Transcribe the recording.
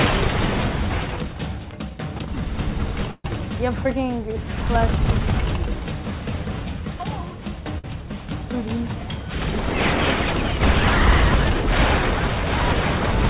You're freaking flash.